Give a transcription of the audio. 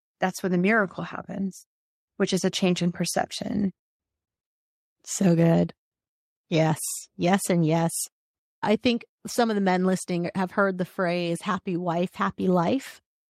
that's when the miracle happens, which is a change in perception. So good. Yes, yes, and yes. I think some of the men listening have heard the phrase happy wife, happy life.